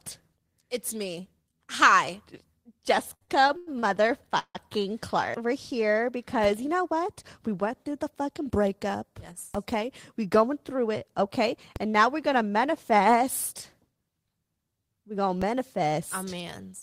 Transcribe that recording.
It's me. Hi. Jessica motherfucking Clark. We're here because you know what? We went through the fucking breakup. Yes. Okay? We going through it, okay? And now we're gonna manifest. We're gonna manifest. A man's.